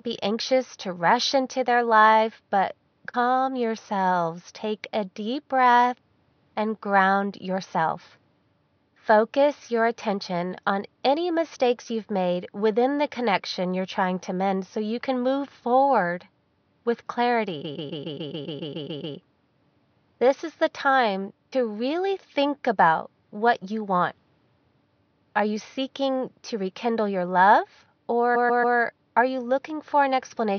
be anxious to rush into their life, but calm yourselves. Take a deep breath and ground yourself. Focus your attention on any mistakes you've made within the connection you're trying to mend so you can move forward with clarity. This is the time to really think about what you want. Are you seeking to rekindle your love, or are you looking for an explanation